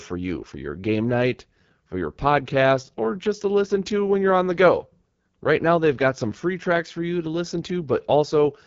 for you, for your game night, for your podcast, or just to listen to when you're on the go. Right now, they've got some free tracks for you to listen to, but also